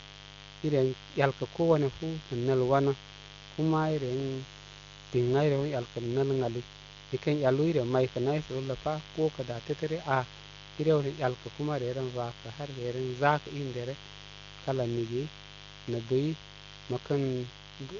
i ren yalkə ko wan ya fu nə nɨl wanə kuma i ren tiŋa i ren yalkə nɨ ən ali i kən yalu i re maykə nay sə, uləpa ko kə da tetəre aa, i rew ren 'yalkə kuma reren vakə har re ren zakə in derə kala nigi nə bɨy, mə kən bɨ